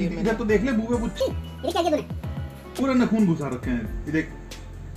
करिए इधर तो देख ले मुंह पे पुच्ची ये देख क्या किया तूने पूरा नखून घुसा रखे हैं ये देख